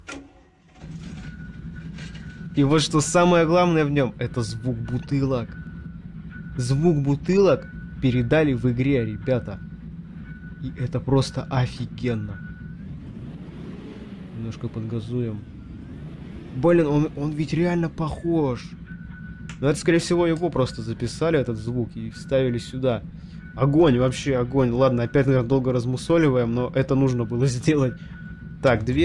И вот что самое главное в нем, это звук бутылок. Звук бутылок передали в игре, ребята. И это просто офигенно. Немножко подгазуем. Блин, он, он ведь реально похож. Но ну, это, скорее всего, его просто записали, этот звук, и вставили сюда. Огонь, вообще огонь. Ладно, опять, наверное, долго размусоливаем, но это нужно было сделать. Так, дверь.